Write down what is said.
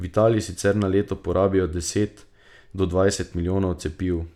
Italiji sicer na leto porabijo deset do dvanajst milijonov cepiv.